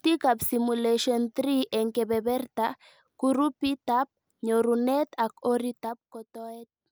ab Simulation 3 eng kebeberta, kurupitab nyorunet ak oritab kotoet